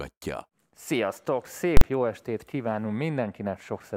támogatja. Sziasztok! Szép jó estét kívánunk mindenkinek, sok